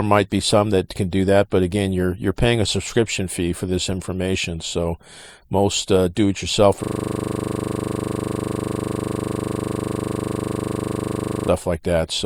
might be some that can do that, but again, you're you're paying a subscription fee for this information. So most uh, do-it-yourselfers stuff like that.